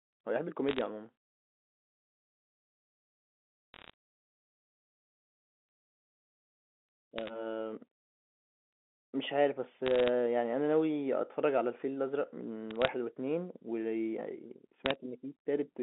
هو بيحب الكوميديا عموما آه مش عارف بس آه يعني انا ناوي اتفرج على الفيل الازرق من واحد واتنين وسمعت ان في تالت